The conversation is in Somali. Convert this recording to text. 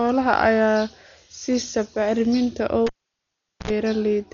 xoolaha ayaa siisa bacriminta ugu beeralayda.